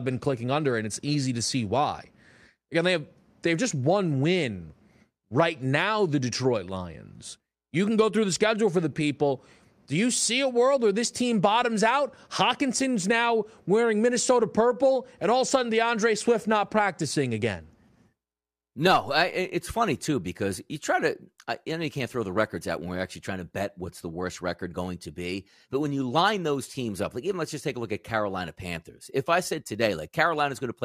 been clicking under, and it's easy to see why. Again, they have they've just one win right now, the Detroit Lions. You can go through the schedule for the people. Do you see a world where this team bottoms out? Hockenson's now wearing Minnesota purple, and all of a sudden D'Andre Swift not practicing again. No, I, it's funny too because you try to. I, I know you can't throw the records out when we're actually trying to bet what's the worst record going to be. But when you line those teams up, like even let's just take a look at Carolina Panthers. If I said today, like Carolina's going to play